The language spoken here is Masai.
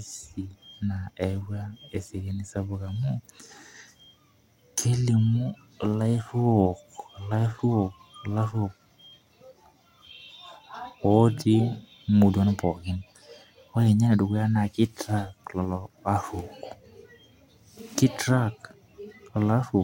naa eyawua eeriani sapuk amuu, kelimu ilarruok ilarruok illaruok, ooti imuruan pookin, ore ninye ene dukuya naa kitrak lelo arruok kitrak lelo arrouk